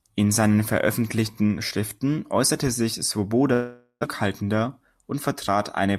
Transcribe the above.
In seinen veröffentlichten Schriften äußerte sich Swoboda zurückhaltender und vertrat eine